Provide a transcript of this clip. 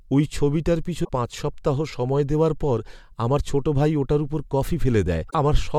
ওই ছবিটার পিছনে পাঁচ সপ্তাহ সময় দেওয়ার পর আমার ছোট ভাই ওটার ওপর কফি ফেলে দেয়। আমার